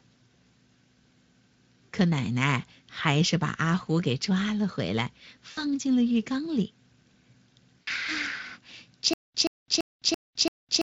可奶奶还是把阿胡给抓了回来，放进了浴缸里。啊，真